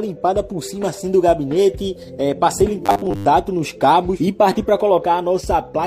limpada por cima assim do gabinete, é, passei a limpar contato nos cabos e parti pra colocar a nossa